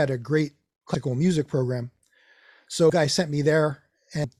a great classical music program. So guy sent me there, and